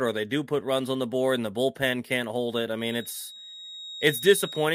or they do put runs on the board and the bullpen can't hold it, I mean, it's it's disappointing